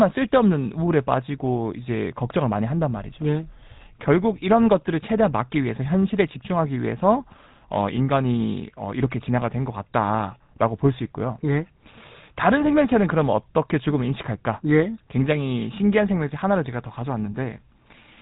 쓸데없는 우울에 빠지고 이제 걱정을 많이 한단 말이죠. 예? 결국 이런 것들을 최대한 막기 위해서 현실에 집중하기 위해서 어 인간이 어 이렇게 진화가 된 것 같다라고 볼 수 있고요. 예? 다른 생명체는 그럼 어떻게 죽음을 인식할까? 예. 굉장히 신기한 생명체 하나를 제가 더 가져왔는데